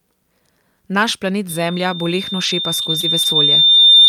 Naš planet Zemlja bolehno šepa skozi vesolje.